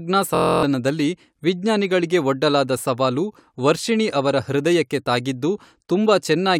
ಸಮ್ಮೇಳನದಲ್ಲಿ ವಿಜ್ಞಾನಿಗಳಿಗೆ ಒಡ್ಡಲಾದ ಸವಾಲು, ವರ್ಷಿಣಿ ಅವರ ಹೃದಯಕ್ಕೆ ತಾಗಿದ್ದು, ತುಂಬಾ